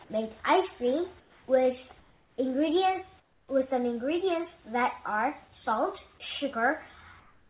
made ice cream with ingredients with some ingredients that are salt, sugar,